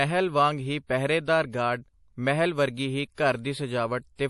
ਮਹਿਲ ਵਾਂਗ ਹੀ ਪਹਿਰੇਦਾਰ ਗਾਰਡ, ਮਹਿਲ ਵਰਗੀ ਹੀ ਘਰ ਦੀ ਸਜਾਵਟ ਤੇ